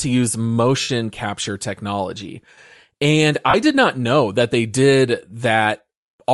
to use motion capture technology. And I did not know that they did that all